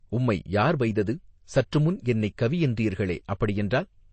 உம்மை யார் வைதது சற்று முன் என்னைக் கவி என்றீர்களே அப்படியென்றால்.